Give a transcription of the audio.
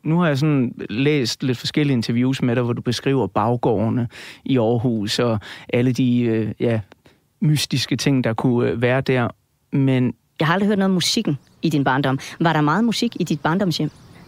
nu har jeg sådan læst lidt forskellige interviews med dig, hvor du beskriver baggårdene i Aarhus og alle de øh, ja, mystiske ting, der kunne øh, være der. Men jeg har aldrig hørt noget om musikken i din barndom. Var der meget musik i dit barndomshjem?